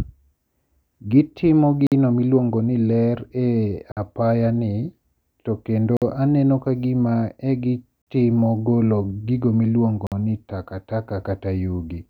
Gitimo gino miluongo ni ler e apaya ni. To kendo aneno kagima e gitimo golo gigo miluongo ni takataka kata yugi.